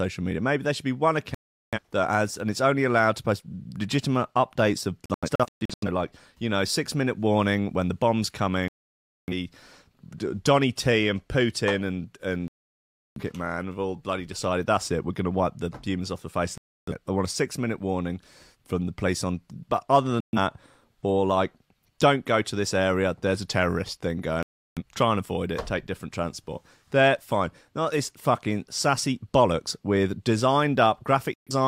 social media. Maybe there should be one account that has, and it's only allowed to post legitimate updates of like stuff you have to know, like you know, six minute warning when the bomb's coming, bloody Donny T and Putin and and Rocket Man have all bloody decided that's it. We're going to wipe the humans off the face I want a six minute warning from the police on, but other than that, or like. Don't go to this area. There's a terrorist thing going try and avoid it, take different transport. They're fine. Not this fucking sassy bollocks with designed up, graphic